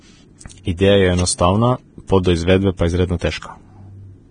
Ideja je enostavna, pot do izvedbe pa izredno težka.